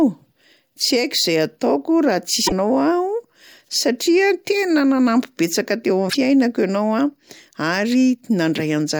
Tsy haiko izay hataoko raha tsisy anao aho, satria tena nanampy betsaka teo am'fiainako ianao a ary nandray anjara